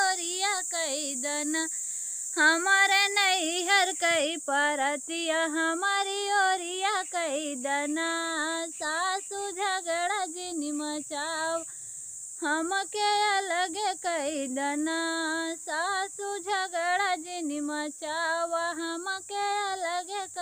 ओरिया कई दना हमारे हर कई परतिया हमारी ओरिया कई दना सासू झगड़ा जिन मचाओ के अलग कई दना अलगे